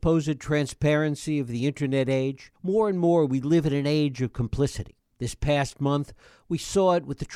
supposed transparency of the internet age, more and more we live in an age of complicity. This past month, we saw it with the